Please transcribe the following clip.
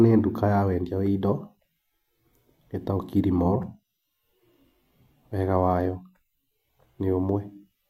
nĩ nduka ya wendia wa indo, ĩtagũo Killimall, wega wayo nĩ ũmwe